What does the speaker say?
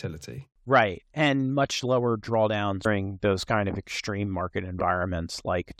volatility. Right. And much lower drawdowns during those kind of extreme market environments like